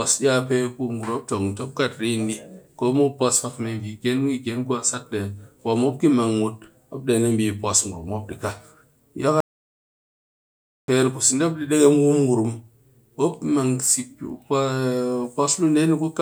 ngurum mop tong tɨ mop kat rin di ko mop puus pak me bi ken bi ken kwa sat nde kwa mop ki mang mut mop den a bi pus ngurum mop dika ter ku sen nde mop deghem wom ngurum mop seep